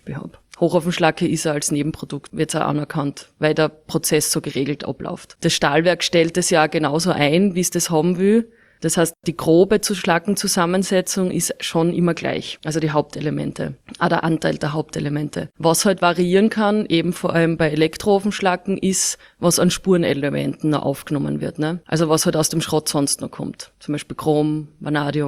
Beispiel habe. Hochofenschlacke ist er als Nebenprodukt, wird er anerkannt, weil der Prozess so geregelt abläuft. Das Stahlwerk stellt es ja genauso ein, wie es das haben will. Das heißt, die grobe zu Schlackenzusammensetzung ist schon immer gleich. Also die Hauptelemente, ah, der Anteil der Hauptelemente. Was halt variieren kann, eben vor allem bei Elektroofenschlacken, ist, was an Spurenelementen noch aufgenommen wird. Ne? Also was halt aus dem Schrott sonst noch kommt. Zum Beispiel Chrom, Vanadium,